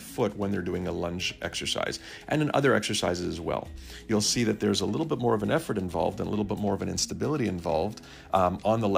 foot when they're doing a lunge exercise and in other exercises as well. You'll see that there's a little bit more of an effort involved and a little bit more of an instability involved um, on the